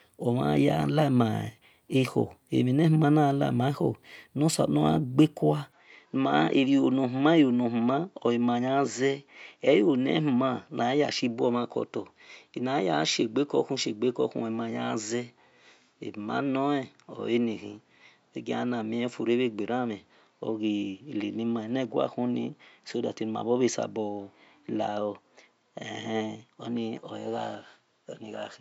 omhan ye gha la-ma ekhor ni magha gbe khua ilo nor human ilo nor huma o ema ya gha zel ee lo ne humum naya ya shi buo mhan koto naya shiegbe kokhu shei gbe ko khu o e mu ya gha ze ebima bore olemki bhe giana mie ofure bhe gbe ramh oghi leli ma so that ene-gua khuni so that ni ma bho sabor lao ehe onu ologha